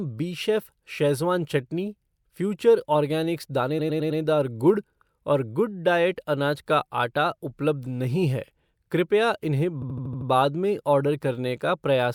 बीशेफ़ schezwan chutney, future organics दानेदार गुड़ और गुडडाइट अनाज का आटा उपलब्ध नहीं हैं, कृपया उन्हें बाद में ऑर्डर करने का प्रयास